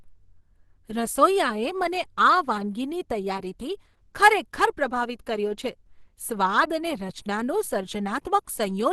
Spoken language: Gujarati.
રસોઈયાએ મને આ વાનગીની તૈયારીથી ખરેખર પ્રભાવિત કર્યો છે, સ્વાદ અને રચનાનું સર્જનાત્મક સંયોજન